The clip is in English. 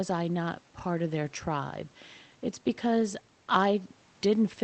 I not part of their tribe? It's because I didn't fill